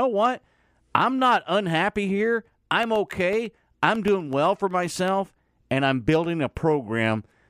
know what? I'm not unhappy here. I'm okay. I'm doing well for myself. And I'm building a program